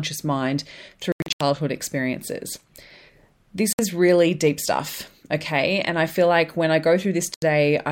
mind through childhood experiences. This is really deep stuff. Okay. And I feel like when I go through this today,